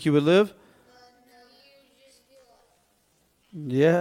you would live? Yeah,